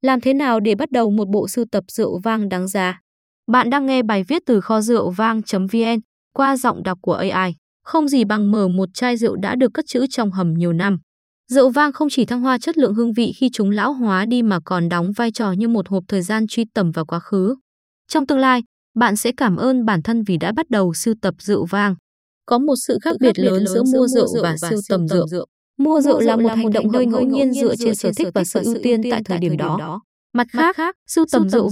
Làm thế nào để bắt đầu một bộ sưu tập rượu vang đáng giá? Bạn đang nghe bài viết từ kho rượu vang.vn qua giọng đọc của AI. Không gì bằng mở một chai rượu đã được cất trữ trong hầm nhiều năm. Rượu vang không chỉ thăng hoa chất lượng hương vị khi chúng lão hóa đi mà còn đóng vai trò như một hộp thời gian truy tầm vào quá khứ. Trong tương lai, bạn sẽ cảm ơn bản thân vì đã bắt đầu sưu tập rượu vang. Có một sự khác biệt lớn giữa mua rượu và sưu tầm rượu. Mua rượu là một hành động hơi ngẫu nhiên dựa trên sở thích và sự ưu tiên tại thời điểm đó. Mặt khác, sưu tầm rượu